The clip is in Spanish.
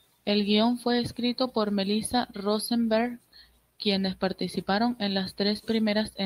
El guion fue escrito por Melissa Rosenberg, quienes participaron en las tres primeras